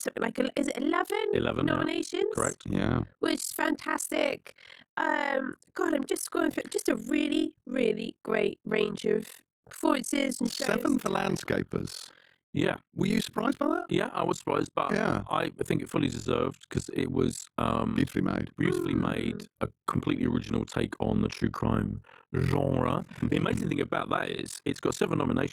something like is it eleven? 11 yeah. nominations, Correct. Yeah. which is fantastic. Um, God, I'm just going through just a really, really great range of performances and shows. Seven for and- landscapers. Yeah. Were you surprised by that? Yeah, I was surprised, but Yeah. I think it fully deserved because it was um, Beautifully made. beautifully mm. made, a completely original take on the true crime genre. The amazing thing about that is it's got seven nominations,